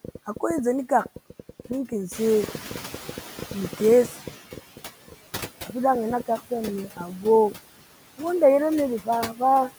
Akwi izen ikak, fin in ki se ni itees, afidan in akak a fɛ agoo, ngɔn da yet anet ifa fa,